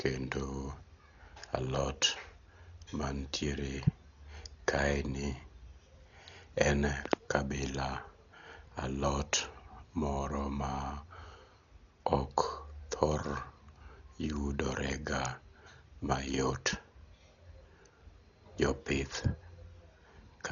Kendo alot mantiere kaeni en kabila alot moro ma ok thor yudore ga mayot. Jopith